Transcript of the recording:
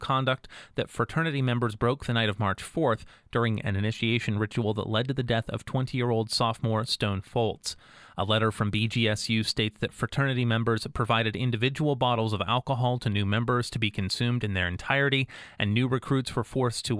Conduct that fraternity members broke the night of March 4th during an initiation ritual that led to the death of 20 year old sophomore Stone Foltz. A letter from BGSU states that fraternity members provided individual bottles of alcohol to new members to be consumed in their entirety, and new recruits were forced to